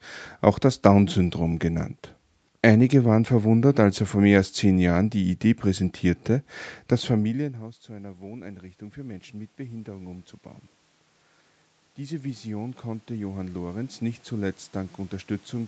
auch das Down-Syndrom genannt. Einige waren verwundert, als er vor mehr als zehn Jahren die Idee präsentierte, das Familienhaus zu einer Wohneinrichtung für Menschen mit Behinderung umzubauen. Diese Vision konnte Johann Lorenz nicht zuletzt dank Unterstützung